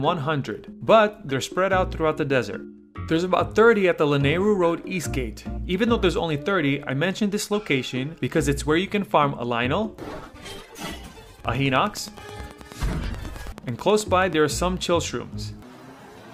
100, but they're spread out throughout the desert. There's about 30 at the Lanayru Road East Gate. Even though there's only 30, I mentioned this location because it's where you can farm a Lynel, a Hinox, and close by there are some chill shrooms.